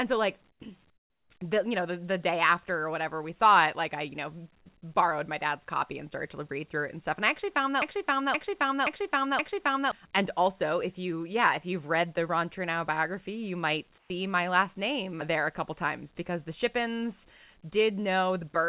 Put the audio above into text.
And so like the you know, the, the day after or whatever we saw it, like I, you know, borrowed my dad's copy and started to read through it and stuff. And I actually found that And also, if you, yeah, if you've read the Ron Chernow biography, you might see my last name there a couple times because the Shippens did know the